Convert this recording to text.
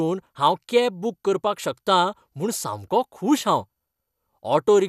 हांव cab book करपाक शकतां म्हूण सामको खूश हांव. ऑटो